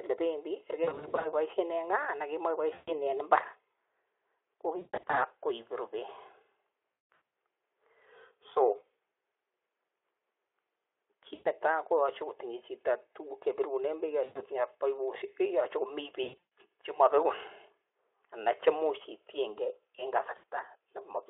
elebendi kergei kokeboishien en gaa anan kemoche iboishien en imbar. Ko kit netai ko ibiru beek, so kit netai koyoche kotinye chito tuguk chebirunen beek, yoche kotinye paipusiek. Choye komi beek chemobeguu. Anan cheimuch itiengei en kasarta